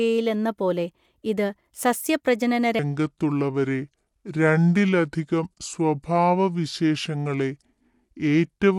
പ്രക്രിയയിലെന്നപോലെ, ഇത് സസ്യപ്രജനന രംഗത്തുള്ളവരെ, രണ്ടിലധികം സ്വഭാവ വിശേഷങ്ങളെ ഏറ്റവും